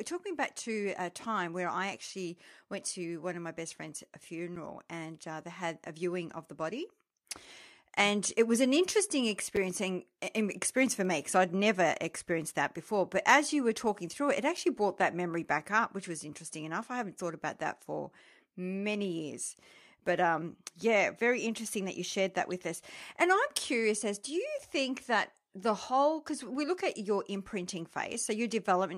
it took me back to a time where i actually went to one of my best friends funeral and uh, they had a viewing of the body and it was an interesting experiencing experience for me because I'd never experienced that before. But as you were talking through it, it actually brought that memory back up, which was interesting enough. I haven't thought about that for many years. But um, yeah, very interesting that you shared that with us. And I'm curious as do you think that the whole because we look at your imprinting phase so your development